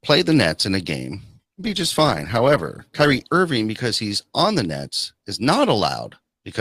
play the Nets in a game, be just fine. However, Kyrie Irving, because he's on the Nets, is not allowed because